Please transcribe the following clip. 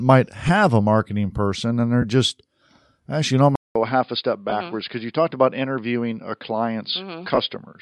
might have a marketing person and they're just actually? You know, I'm going to go half a step mm-hmm. backwards because mm-hmm. you talked about interviewing a client's mm-hmm. customers,